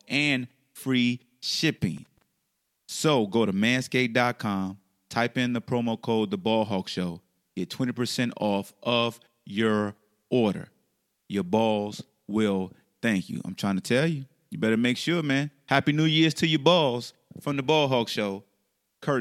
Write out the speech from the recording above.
and free shipping. So go to manscaped.com type in the promo code The Ball Hawk Show. Get 20% off of your order. Your balls will thank you. I'm trying to tell you. You better make sure, man. Happy New Year's to your balls from The Ball Hawk Show,